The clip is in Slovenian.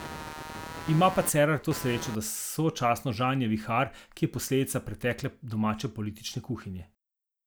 Ima pa Cerar to srečo, da sočasno žanje vihar, ki je posledica pretekle domače politične kuhinje.